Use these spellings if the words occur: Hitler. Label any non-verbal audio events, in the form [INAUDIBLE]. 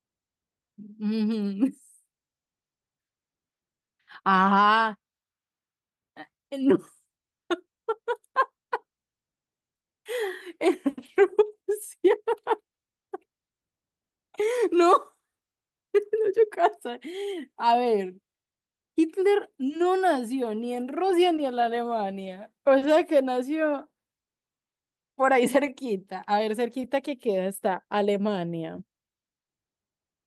Ujú. Ah, no, [LAUGHS] en Rusia. No, [LAUGHS] no, yo casa. A ver, Hitler no nació ni en Rusia ni en la Alemania. O sea que nació por ahí cerquita. A ver, cerquita que queda está Alemania.